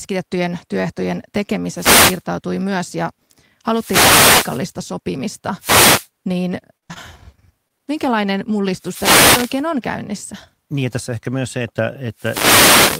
keskitettyjen työehtojen tekemisestä irtautui myös ja haluttiin tätä paikallista sopimista, niin äh, minkälainen mullistus tässä nyt oikein on käynnissä? Niin, tässä ehkä myös se, että, että, että